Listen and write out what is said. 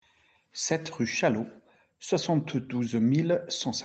sept rue Chalot, soixante-douze mille cent